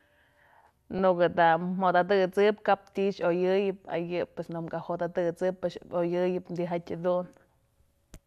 Në ko'o da jo'ot atësëp kap ti'i yoyëyëp ayë në ko'o ka jo'ot atësëp yoyëyëp tyjatyë jedun.